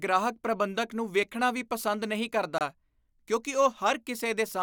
ਗ੍ਰਾਹਕ ਪ੍ਰਬੰਧਕ ਨੂੰ ਵੇਖਣਾ ਵੀ ਪਸੰਦ ਨਹੀਂ ਕਰਦਾ ਕਿਉਂਕਿ ਉਹ ਹਰ ਕਿਸੇ ਦੇ